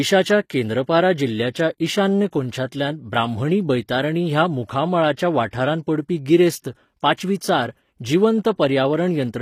ओडिशाच्या केंद्रपारा जिल्ह्याच्या ईशान्य कोनशांतल्या ब्राह्मणी बैतारणी ह्या मुखामळाच्या वाठारांत पडपी गिरेस्त, पाचवीचार, जीवंत पर्यावरण